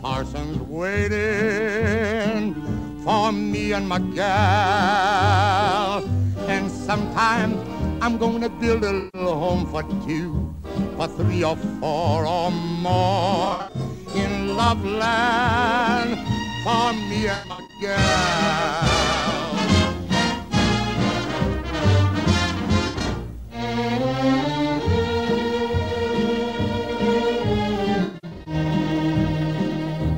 parson's waiting for me and my gal. And sometime I'm gonna build a home for two, for three or four or more in Loveland for me and my gal.